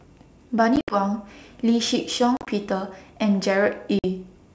Bani Buang Lee Shih Shiong Peter and Gerard Ee